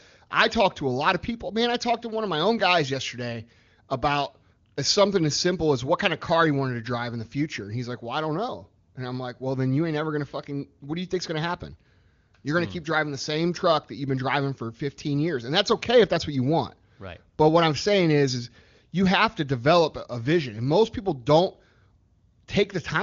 I talk to a lot of people. Man, I talked to one of my own guys yesterday about something as simple as what kind of car he wanted to drive in the future. And he's like, well, I don't know. And I'm like, well, then you ain't ever going to fucking, what do you think's going to happen? You're going to mm. keep driving the same truck that you've been driving for 15 years. And that's okay if that's what you want. Right. But what I'm saying is, is you have to develop a vision. And most people don't take the time